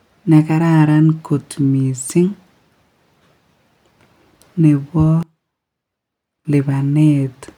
nekararan kot mising nebo libanet